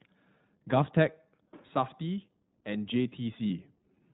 Govtech Safti and J T C